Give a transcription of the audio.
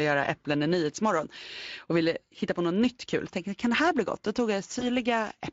göra äpplen i Nyhetsmorgon och ville hitta på något nytt kul. Tänkte, kan det här bli gott? Då tog jag syrliga